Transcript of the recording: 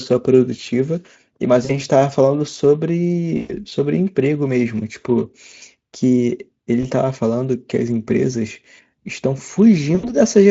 pessoa produtiva, e mas gente estava falando sobre, sobre emprego mesmo, tipo, que ele estava falando que as empresas estão fugindo dessa